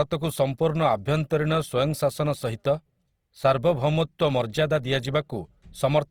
ଭାରତକୁ ସମ୍ପୂର୍ଣ୍ଣ ଆଭ୍ୟନ୍ତରୀଣ ସ୍ୱୟଂଶାସନ ସହିତ ସାର୍ବଭୌମତ୍ୱ ମର୍ଯ୍ୟାଦା ଦିଆଯିବାକୁ ସମର୍ଥନ